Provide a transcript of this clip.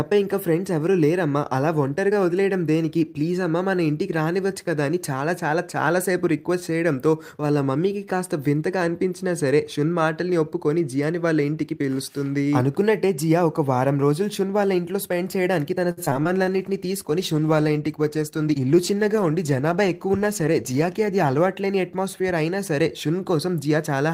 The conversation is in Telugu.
తప్ప ఇంకా ఫ్రెండ్స్ ఎవరు లేరమ్మా అలా ఒంటరిగా వదిలేయడం దేనికి ప్లీజ్ అమ్మ మన ఇంటికి రానివ్వచ్చు కదా అని చాలా చాలా చాలాసేపు రిక్వెస్ట్ చేయడంతో వాళ్ళ మమ్మీకి కాస్త వింతగా అనిపించినా సరే షున్ మాటల్ని ఒప్పుకొని జియాని వాళ్ళ ఇంటికి పిలుస్తుంది అనుకున్నట్టే జియా ఒక వారం రోజులు షున్ వాళ్ళ ఇంట్లో స్పెండ్ చేయడానికి తన సామాన్లన్నింటినీ తీసుకొని షున్ వాళ్ళ ఇంటికి వచ్చేస్తుంది ఇల్లు చిన్నగా ఉండి జనాభా ఎక్కువ ఉన్నా సరే జియాకి అది అలవాట్లేని అట్మాస్ఫియర్ అయినా సరే షున్ కోసం జియా చాలా